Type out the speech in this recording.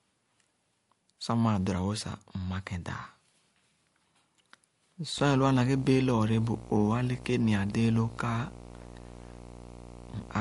Sor maa dora-wo sah, mmakẽn dãã. Sor é lua na ghe bẽẽ lɔɔcre bu ooh-eleké nyi-a déé loo kaa. m-aa